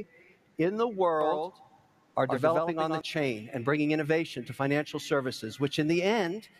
in the world are developing on the chain and bringing innovation to financial services, which in the end